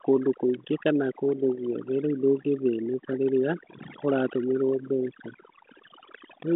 kũndũ kũingĩ kana kũndũ guothe rĩu ndũngĩthĩnĩka rĩrĩa ũratũmĩrwo mbeca. Rĩu